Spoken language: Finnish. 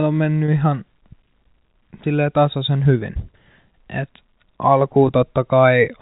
on mennyt ihan silleen tasaisen hyvin. Et alku totta kai